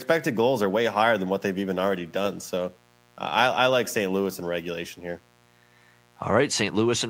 expected goals are way higher than what they've even already done. So uh, I, I like St. Louis in regulation here. All right, St. Louis in